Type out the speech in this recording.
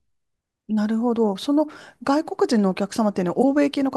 なるほど。その外国人のお客様っていうのは欧米系の